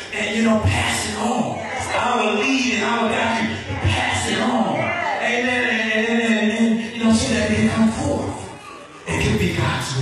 and, you know, pass it on. I will lead and I will guide you